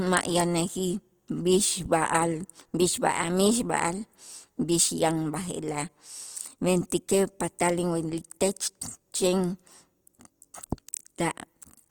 ma' yanäjij b'ix b'a'al b'ix b'a mixb'a'al b'ix yan b'aje'laj, mentäkej patal inwa'liktech chen ta-